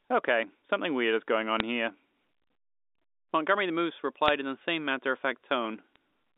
Okay, something weird is going on here. Montgomery the Moose replied in the same matter of fact tone